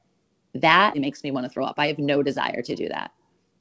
That makes me want to throw up. I have no desire to do that.